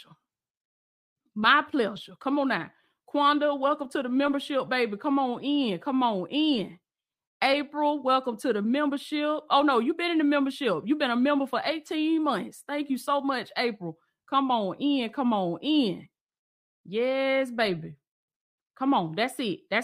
My pleasure. Come on now. Quanda, welcome to the membership, baby. Come on in. Come on in. April, welcome to the membership. Oh, no, you've been in the membership. You've been a member for 18 months. Thank you so much, April. Come on in. Come on in. Yes, baby. Come on. That's it. That's